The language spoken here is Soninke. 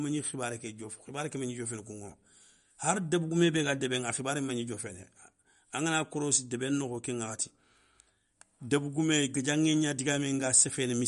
mé gni khibaré ké diofa, khibaré ké magni dioféni kouŋawo, hari débégoumé bé ga débéŋa khibaré mégni diofénéy wo angana korossi débé nokho ken ŋakhati, débé goumé guédiaŋé gna digamé nga séféné